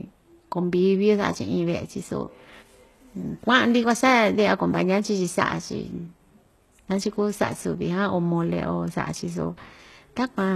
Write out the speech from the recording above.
convivio sa'a‑chi iin ve'e‑chi su kua'a‑ndi kuasa‑ndi acompañar chii‑chi sa'a‑chi na chukú sa'a suvi jam o mole o sa'a‑chi so takuan